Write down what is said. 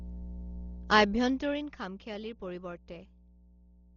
আভ্যন্তৰীণ খাম খেয়ালিৰ পৰিৱৰ্তে